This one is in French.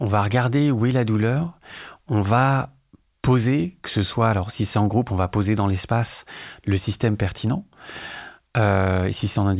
on va regarder où est la douleur, on va poser, que ce soit, alors si c'est en groupe, on va poser dans l'espace le système pertinent. Euh, si c'est en